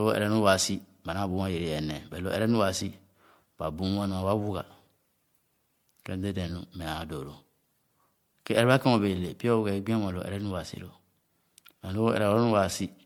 oo ere nu waa si ba naa büün ā yere yɛɛ néé but lō o’ere nu waa si ba büün ā nua wa wuga. Kē dɛdɛn nu mea dōōlō. Ereba kēn o’bèè le pya o’wuga é gbi’a mue lō o’ere nu waa si lō. And lō ōō ere lɔgɔ nu waa si,